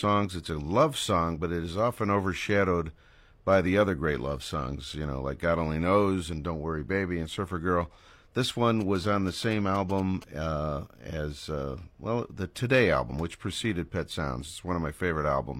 songs. It's a love song, but it is often overshadowed by the other great love songs, you know, like God Only Knows and Don't Worry Baby and Surfer Girl. This one was on the same album uh, as, uh, well, the Today album, which preceded Pet Sounds. It's one of my favorite albums.